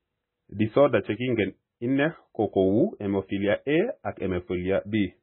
Disorder chekingen ine ko kou hemophilia A ak hemophilia B.